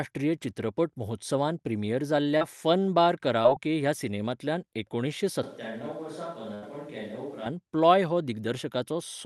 चित्रपट महोत्सवांत प्रीमियर जाल्ल्या फन बार कराओके ह्या सिनेमांतल्यान एकुणीसशें सत्त्याणव वर्सा पदार्पण केल्या उपरांत प्लॉय हो दिग्दर्शकाचो